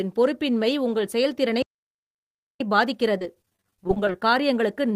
பொறுப்பின்மை உங்கள் செயல்திறனை பாதிக்கிறது, உங்கள் காரிங்களுக்கு